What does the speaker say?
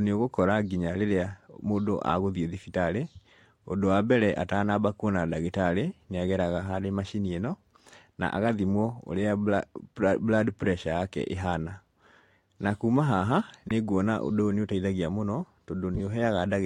nĩũgũkora nginya rĩrĩa mũndũ agũthĩe thibitarĩ ũndũ wa mbere atanamba kuona ndagĩtari nĩageraga harĩ macini ĩno na gathimwo ũrĩa blood pressure yake ĩhana. Na kuma haha nĩngũona ũndũ ũyũ nĩũteithagia mũno tondũ nĩũheaga